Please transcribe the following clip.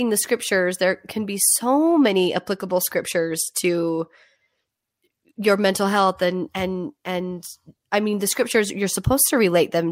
the scriptures there can be so many applicable scriptures to your mental health and and and I mean the scriptures you're supposed to relate them